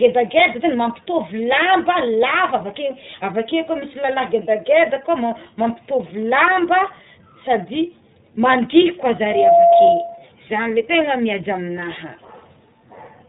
ngedangeda zagny mampitovy lamba lava avakeo misy lalahy ngedangeda mampitovy lamba sady mandrioka zareo avake zany le tena mihaja aminaha.